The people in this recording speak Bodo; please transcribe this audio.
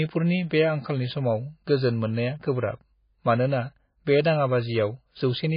मणिपुरनि बे आंखालनि समाव गोजोन मोननाया गोब्राब, मानोना बे दाङाबाजियाव जोसेनिबो